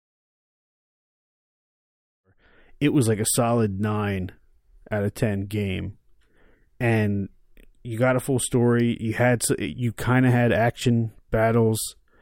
some areas and like a 6 out of 10, out of 10, whatever. It was like a solid 9 out of 10 game. And you got a full story. You had you kind of had action battles